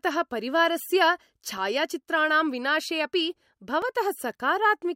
परिवारस्य च्छायाचित्राणां विनाशे अपि भवतः सकारात्मिका